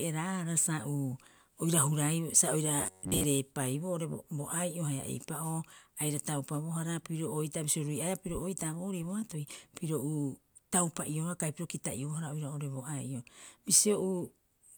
ue'eraahara sa oira huraiboo sa oira rerepaaiboo oo'ore bo ai'o haia eipa'oo aira taupabohara pirio oitaa bisio rui'aeea pirio oitaa boorii boatoi piro tapa'iobohar kai piro kita'iobohara oirau oo'ore bo ai'o. Bisio uu,